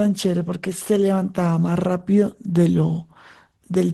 tan chévere porque se levantaba más rápido de lo, del